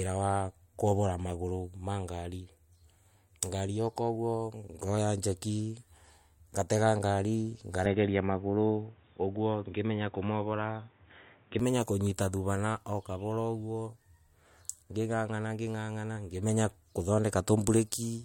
wira wa kuhorwo wira wa kwohora magoro mangari, ngari io koguo ngoya njeki, gatega ngari kunyita thufana ooh kahora oguo ngingangana ngingangana ngimenya kuthondeka tamberi